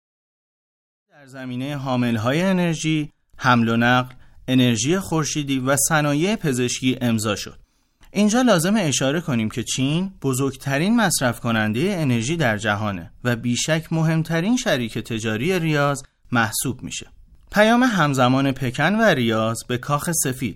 کشور به ویژه در زمینه حامل های انرژی، حمل و نقل، انرژی خورشیدی و صنایع پزشکی امضا شد. اینجا لازم اشاره کنیم که چین بزرگترین مصرف کننده انرژی در جهانه و بیشک مهمترین شریک تجاری ریاض محسوب میشه. پیام همزمان پکن و ریاض به کاخ سفید